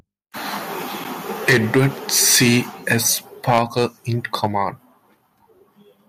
Edward C. S. Parker in command.